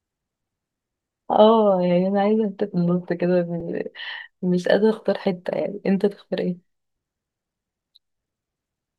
اه يعني انا عايزة حتة في النص كده م- مش قادرة اختار حتة يعني انت تختار ايه